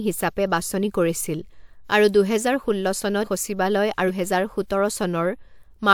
হিচাপে বাছনি কৰিছিল আৰু দুহেজাৰ ষোল্ল চনত সচিবালয় দুহেজাৰ সোতৰ চনৰ